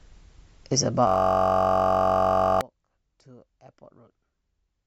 it's about walk to Airport Road